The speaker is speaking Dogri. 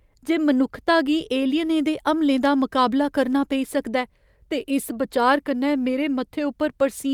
जे मनुक्खता गी एलियनें दे हमले दा मकाबला करना पेई सकदा ऐ ते इस बिचार कन्नै मेरे मत्थे उप्पर परसीने